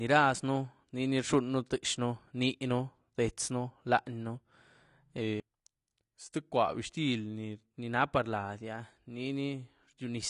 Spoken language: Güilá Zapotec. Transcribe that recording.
ni razën niní rxunyën tíezhën, níën, det´zën, lanýën zté cua bixthily ni na par lády ah, niní ryunis